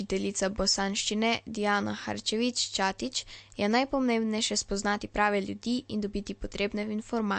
učiteljica bosanščine Dijana Harčević Ćatić, je najpomembnejše spoznati prave ljudi in dobiti potrebne informacije.